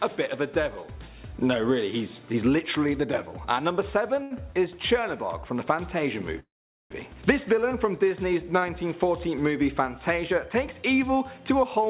a bit of a devil. No, really, he's, he's literally the devil. At number 7 is Chernobog from the Fantasia movie. This villain from Disney's 1914 movie Fantasia takes evil to a whole